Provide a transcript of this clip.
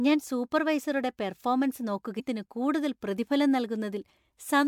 ഞാൻ സൂപ്പർവൈസറുടെ പെർഫോമൻസ് നോക്കുകയും അദ്ദേഹത്തിന് കൂടുതൽ പ്രതിഫലം നൽകുന്നതിൽ